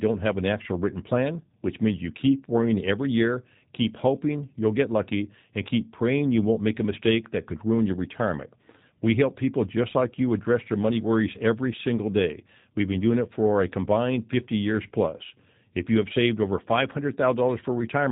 don't have an actual written plan which means you keep worrying every year, keep hoping you'll get lucky, and keep praying you won't make a mistake that could ruin your retirement. We help people just like you address their money worries every single day. We've been doing it for a combined 50 years plus. If you have saved over $500,000 for retirement,